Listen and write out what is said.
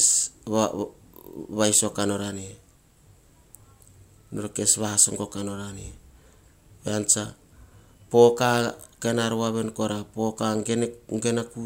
va iso kah nor ane nor kes vasogo ka nor ane. Pean tsa poka kain ar voan vene, gena